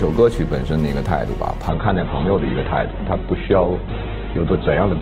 首歌曲本身的一个态度吧，看看待朋友的一个态度。他不需要有着怎样的